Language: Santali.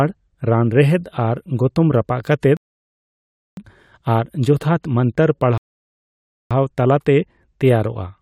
ᱨᱟᱱᱨᱮᱦᱮᱫ ᱟᱨ ᱜᱚᱛᱚᱢ ᱨᱟᱯᱟᱜ ᱠᱟᱛᱮᱜ ᱟᱨ ᱡᱚᱛᱷᱟᱛ ᱢᱟᱱᱛᱟᱨ ᱯᱟᱲᱦᱟᱣ ᱛᱟᱞᱟᱛᱮ ᱛᱮᱭᱟᱨᱚᱜᱼᱟ ᱾